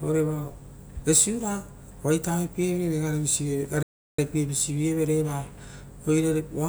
oire vao resiura oaita aue pie evere garepie visive eva, oire